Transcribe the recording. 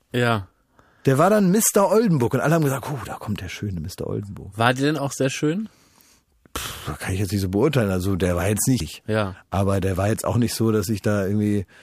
Ja. Der war dann Mr. Oldenburg und alle haben gesagt, oh, da kommt der schöne Mr. Oldenburg. War die denn auch sehr schön? Puh, kann ich jetzt nicht so beurteilen. Also der war jetzt nicht hässlich. Ja. Aber der war jetzt auch nicht so, dass ich da irgendwie